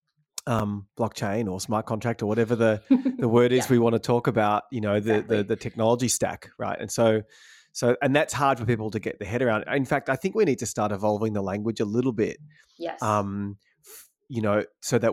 um, blockchain or smart contract or whatever the, the word yeah. is we want to talk about, you know, the, exactly. the, the technology stack, right? And so so and that's hard for people to get their head around. In fact, I think we need to start evolving the language a little bit. Yes. Um, you know, so that